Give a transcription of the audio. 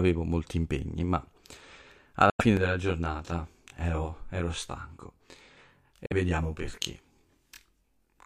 avevo molti impegni, ma alla fine della giornata ero, ero stanco e vediamo perché.